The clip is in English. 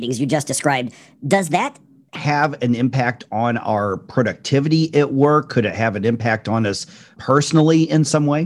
meetings you just described, does that have an impact on our productivity at work? Could it have an impact on us personally in some way?